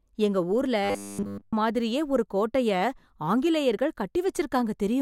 எங்க ஊர்ல செங்கோட்டை மாதிரியே ஒரு கோட்டையை ஆங்கிலேயர்கள் கட்டி வச்சிருக்காங்க